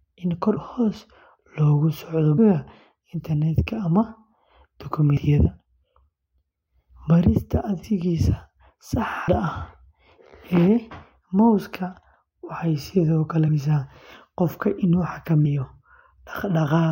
in kor hoos loogu socdo bogagga internetka ama dukumiintiyada. Barista adeegsiga saxda ah ee mouska waxay sidoo kale caawisaa qofka inuu xakameeyo dhaqdhaqaaqa.